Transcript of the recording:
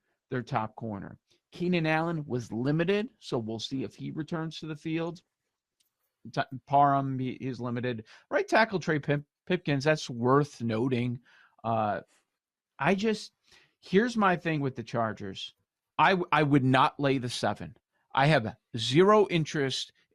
their top corner. Keenan Allen was limited, so we'll see if he returns to the field. T- Parham is limited. Right tackle Trey Pipkins, that's worth noting. Uh, I just here's my thing with the Chargers. I w- I would not lay the seven. I have zero interest